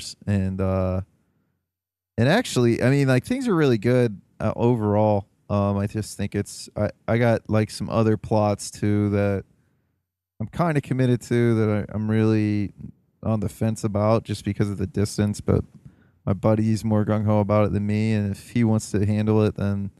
and uh, and actually, I mean, like things are really good uh, overall. Um, I just think it's I, I got like some other plots too that I'm kind of committed to that I, am really on the fence about just because of the distance, but my buddy's more gung ho about it than me, and if he wants to handle it, then